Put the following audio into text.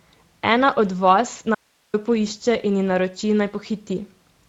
Ena od vas takoj poišče in ji naroči, naj pohiti!